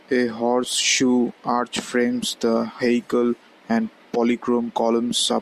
a horseshoe arch frames the heichal and polychrome columns